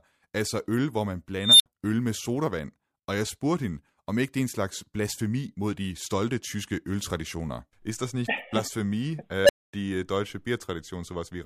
altså øl, hvor man blander øl med sodavand. Og jeg spurgte hende, om ikke det er en slags blasfemi mod de stolte tyske øltraditioner. Ist das nicht blasfemi äh, die äh, deutsche Biertradition, sowas wie